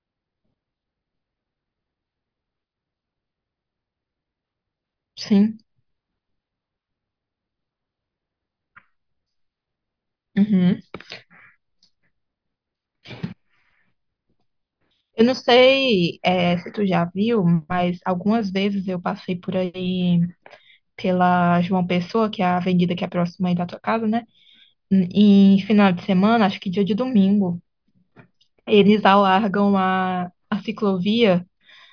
sim. Uhum. Eu não sei, eh, se tu já viu, mas algumas vezes eu passei por aí pela João Pessoa, que é a avenida que é próxima aí da tua casa, né? Em final de semana, acho que dia de domingo, eles alargam a, a ciclovia,